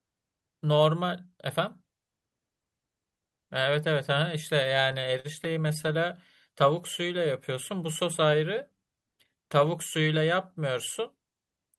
Normal efendim. Evet evet ha işte yani erişteyi mesela tavuk suyuyla yapıyorsun. Bu sos ayrı. Tavuk suyuyla yapmıyorsun.